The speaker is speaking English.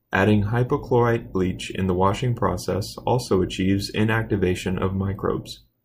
Adding hypochlorite bleach in the washing process also achieves inactivation of microbes.